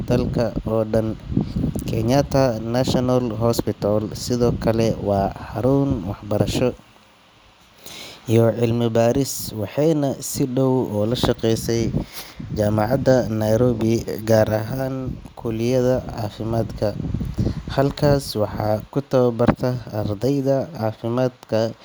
dalka oo dhan. Kenyatta National Hospital sidoo kale waa xarun waxbarasho iyo cilmi baaris, waxayna si dhow ula shaqeysaa jaamacadda Nairobi gaar ahaan kulliyadda caafimaadka. Halkaas waxaa ku tababarta ardayda caafimaadka